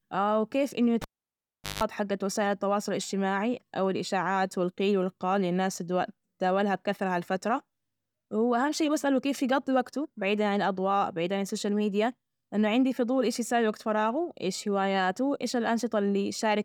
وكيف إنه يتعامل حجة وسائل التواصل الإجتماعي، أو الإشاعات والقيل والقال للناس، داولها بكثرة هالفترة، وأهم شي بسأله كيف يقضي وقته بعيدا عن الأضواء؟ بعيد عن السوشيال ميديا؟ إنه عندي فضول، إيش يسوى في وقت فراغه، إيش هواياته؟ إيش الأنشطة اللي شارك